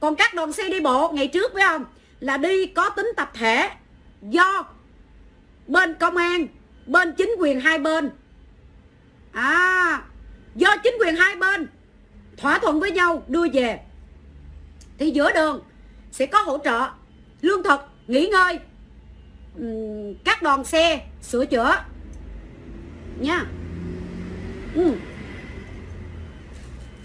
còn các đoàn xe đi bộ ngày trước phải không là đi có tính tập thể do bên công an bên chính quyền hai bên à do chính quyền hai bên thỏa thuận với nhau đưa về thì giữa đường sẽ có hỗ trợ lương thực nghỉ ngơi các đoàn xe sửa chữa nha ừ.